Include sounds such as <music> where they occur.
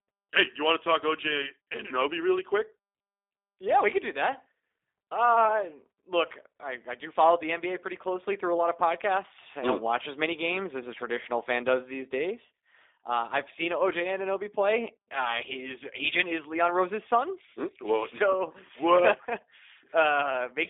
Hey, you want to talk OJ Anunoby really quick? Yeah, we could do that. Uh, look, I, I do follow the NBA pretty closely through a lot of podcasts. I don't mm. watch as many games as a traditional fan does these days. Uh, I've seen OJ Anunoby play. Uh, his agent is Leon Rose's son. Mm, well, <laughs> so <laughs> what <laughs> uh, makes